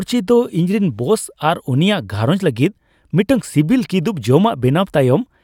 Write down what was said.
ᱫᱚ ᱤᱧ ᱨᱮᱱ ᱵᱚᱥ ᱟᱨ ᱩᱱᱤᱭᱟᱜ ᱜᱷᱟᱸᱨᱚᱡᱽ ᱞᱟᱹᱜᱤᱫ ᱢᱤᱫᱴᱟᱝ ᱥᱤᱵᱤᱞ ᱠᱤᱫᱩᱵᱽ ᱡᱚᱢᱟᱜ ᱵᱮᱱᱟᱣ ᱛᱟᱭᱚᱢ